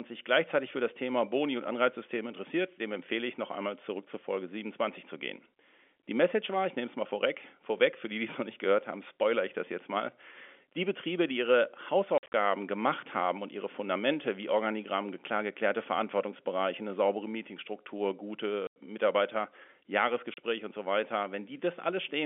sich gleichzeitig für das Thema Boni und Anreizsystem interessiert, dem empfehle ich noch einmal zurück zur Folge 27 zu gehen. Die Message war, ich nehme es mal vorweg, vorweg, für die, die es noch nicht gehört haben, spoiler ich das jetzt mal. Die Betriebe, die ihre Hausaufgaben gemacht haben und ihre Fundamente wie Organigramm, klar geklärte Verantwortungsbereiche, eine saubere Meetingstruktur, gute Mitarbeiter, Jahresgespräche und so weiter, wenn die das alles stehen